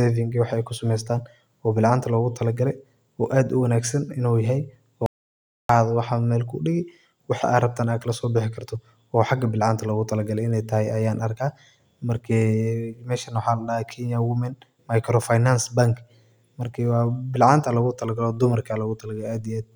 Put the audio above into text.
saving kushaqeeynah oo kusameysatn oo beelcanta lagu talaagalay, oo aadd u wanagsanyahay oo waxatho meel kudeegi waxa AA rabato kalaso bixibkartaoh oo xaga beelcanta lagu talaagalay inay tahay Aya arkah, markat meshan waxladah, Kenya women macrofile finance bank marka beelcanta Aya lagu talaagalay dumarka Aya lagu talaagalay aad iyo aad.